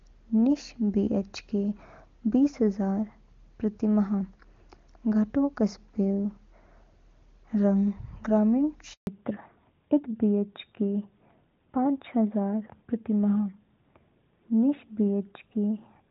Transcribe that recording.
निश बीएचके बीस हजार प्रति मा। गटो कस्बे रंग ग्रामीण क्षेत्र। इद बीएचके पांच हजार प्रति माह। निश बीएचके